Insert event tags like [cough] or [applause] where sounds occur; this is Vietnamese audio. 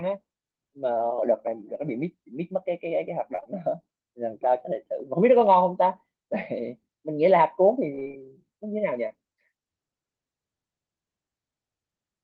á mà đợt này đợt nó bị mít mít mất cái cái cái hợp đồng đó [laughs] lần sau chắc lại thử mà không biết nó có ngon không ta [laughs] Tại mình nghĩ là hạt cuốn thì nó như thế nào nhỉ